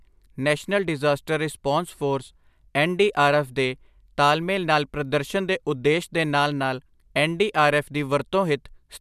national disaster response force NDRF ਦੇ ਤਾਲਮੇਲ ਨਾਲ ਪ੍ਰਦਰਸ਼ਨ ਦੇ ਉਦੇਸ਼ ਦੇ ਨਾਲ ਨਾਲ ਐੱਨਡੀਆਰਐੱਫ ਦੀ ਵਰਤੋਂ ਹਿਤ